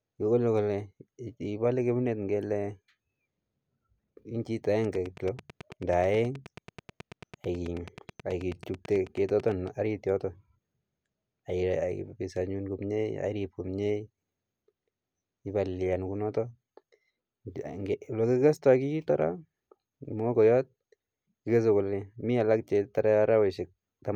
kigole ibole kering'et ingle inchit agenge kityook anan ko oeng. Ak itubchii ketotoon orit yotok, akibisi anyun komie, irib komie, olekikestoo mogooyot. Kigese kole, mi alak chetore arawek